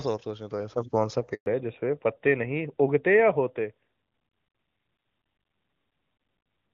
सा और सोचने दो ऐसा कौन सा है जिसपे पत्ते नहीं उगते या होते